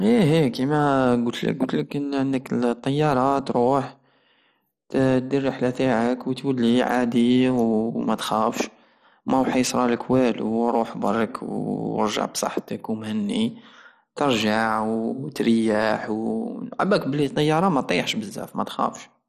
ايه ايه كيما قوتلك قوتلك الطيارة تروح ت- دير الرحلة تاعك وتولي عادي وماتخافش ماو رح يصارلك والو روح برك ورجع بصتك ومهني ترجع وتريح و- عبالك الطيارة ماطيحش بزاف متخافش